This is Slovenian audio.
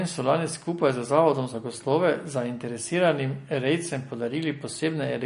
so lani skupaj z zavodom za gozdove zainteresiranim rejcem podarili posebne